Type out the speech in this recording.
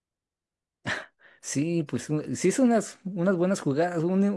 Sí, pues un- sí hizo unas, unas buenas jugadas. Un,